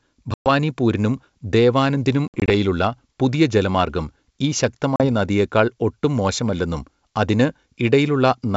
ഭവാനിപ്പൂരിനും ദേവാനന്ദിനും ഇടയിലുള്ള പുതിയ ജലമാർഗം ഈ ശക്തമായ നദിയേക്കാൾ ഒട്ടും മോശമല്ലെന്നും അതിന്, ഇടയിലുള്ള